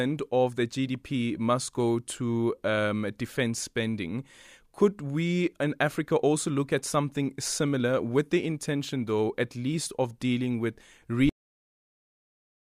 of their GDP must go to um, defense spending. Could we in Africa also look at something similar with the intention, though, at least of dealing with research,